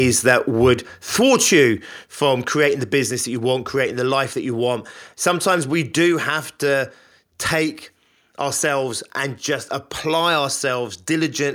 that would thwart you from creating the business that you want, creating the life that you want. Sometimes we do have to take ourselves and just apply ourselves diligently